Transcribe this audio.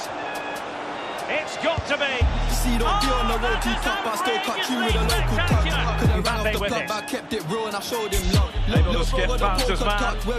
It's got to be. See, don't oh, on the oh, road too tough, but I still cut you with a local tugs. Could have ran off the club, I kept it real and I showed him love. Look, look, Where